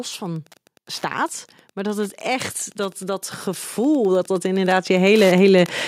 los van staat. Maar dat het echt, dat, dat gevoel, dat dat inderdaad je hele, hele,